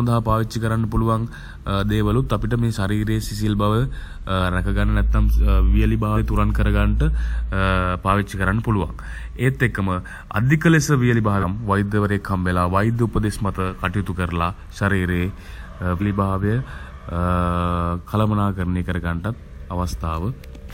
සඳහා පාවිච්චි කරන්න පුළුවන් දේවලුත් අපිට මේ ශරීරයේ සිසිල් බව රැක ගන්න නැත්නම් වියළිභාවය තුරන් කරගන්ට පාවිච්චි කරන්න පුළුවන්. ඒත් එක්කම අධික ලෙස වියළි භාවය නම් වෛද්‍යවරයෙක් හම්බෙලා වෛද්‍ය උපදෙස් මත කටයුතු කරලා ශරීරයේ වියළිභාවය කළමනාකරණය කරගන්ටත් අවස්ථාව